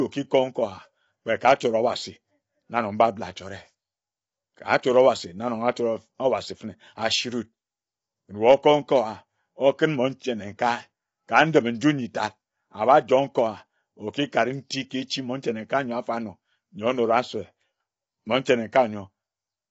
okikor nkowa kpe ka achore obasi na ga Bible achore ka achore obasi na nonga twelve obasi fene asurit ken wae okor nkai owa okin mmon nchane nkae nka ndipe-nju nyitad abajoer nkowa okikade nti ka echi mmon nchane nkae nyor afanor nyor onora se mmon chane nkae nyor